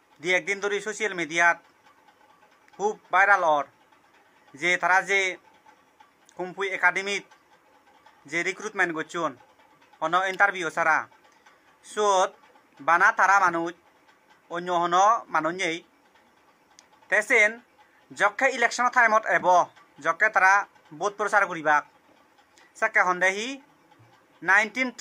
দি একদিন ধরে সোশ্যাল মিডিয়াত খুব ভাইরাল অর যে তারা যে কুম্পুই একাডেমিত যে রিক্রুটমেন্ট করছুন হনো ইণ্টাৰভিউ চাৰা চ'ত বানা থাৰা মানুহ অন্য হন মানুহেই তেচেন যকে ইলেকশ্যনৰ টাইমত এব যকে তাৰা বুট প্ৰচাৰ কৰিবা চাকে সন্দেহি নাইনটিন